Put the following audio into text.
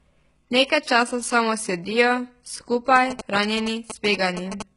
Nekaj časa samo sedijo, skupaj, ranjeni, zbegani.